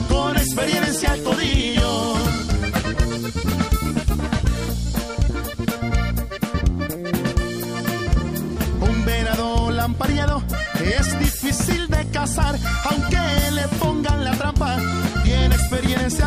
con experiencia al codillo. Un venado lampareado es difícil de cazar, aunque le pongan la trampa. Tiene experiencia